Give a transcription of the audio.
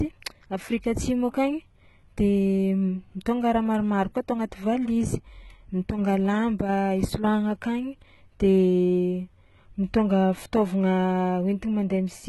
Afrika Atsimo akagny de mitônga raha maromaro koa atao agnaty valizy, mitônga lamba isoloagna akagny de mitônga fitaovagna hoentiny mandeha